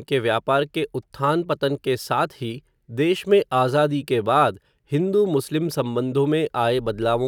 उनके व्यापार के, उत्थान पतन के साथ ही, देश में आज़ादी के बाद, हिंदू मुस्लिम संबंधों में आए बदलावों